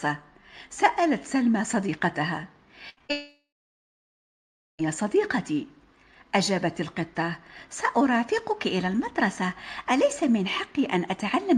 سألت سلمى صديقتها يا صديقتي؟ أجابت القطة سأرافقك إلى المدرسة أليس من حقي أن أتعلم